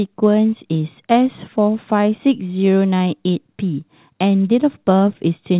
sequence is S four five six zero nine eight P and date of birth is twenty